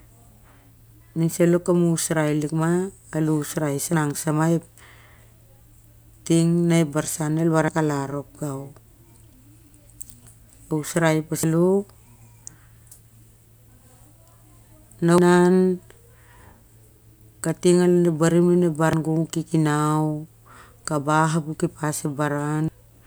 ning salo kam usrai likman usarai sama naknak sama ep taem ting na ep baran i warai kal arop gou. A usrai pasi salo na inan kating on ning ep barim nun ning ep baran gong u kikinau, kabah ap ol kepas ep baran